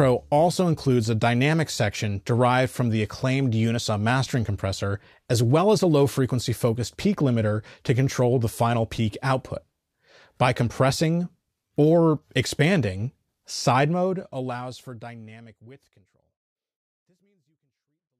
Pro also includes a dynamic section derived from the acclaimed Unisum mastering compressor, as well as a low-frequency focused peak limiter to control the final peak output. By compressing or expanding, side mode allows for dynamic width control. This means you can treat the